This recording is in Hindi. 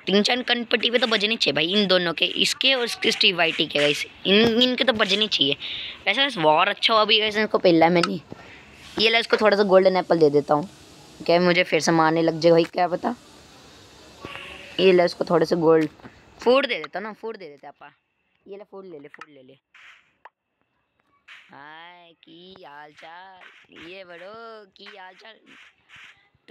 तीन चंद कनपट्टी पे तो बजनी चाहिए भाई इन दोनों के इसके और इसके स्टीव वाइटी के गाइस इन इनके तो बजनी चाहिए वैसे वॉर अच्छा हुआ भी वैसे इसको पहला मैंने ये ला इसको थोड़ा सा गोल्डन एप्पल दे देता हूँ क्या मुझे फिर से मारने लग जाए भाई क्या पता ये ला इसको थोड़े से गोल्ड फूड दे देता ना फूड दे देते आप ये ले फूल ले ले फूल ले ले हाय की हाल चाल ये बड़ो की हाल चाल